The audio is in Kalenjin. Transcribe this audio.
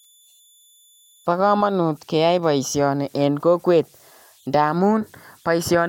Bo kamanut keyai boisioni en kokwet ndamuun boisioni